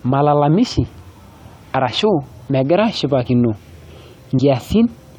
malalamishi arashu megira ashipakino nkiasin